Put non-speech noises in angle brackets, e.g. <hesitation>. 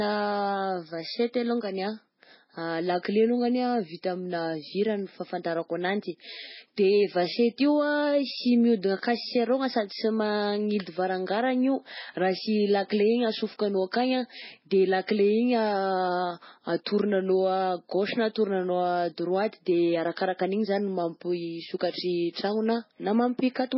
aminà vachette alongany anh <hesitation> lakile longany anh vita aminà vy raha ny fahanfatarako ananjy, de vachette io anh sy mihodina akasy sy arôgna sady sy magnidy varangaragna io raha sy lakile igny asofokanao akagny anh de lakile igny <hesitation> atoronanao à guache na atoronanao à droite, de arakaraka an'igny zany mampisokatry tragno na mampikatona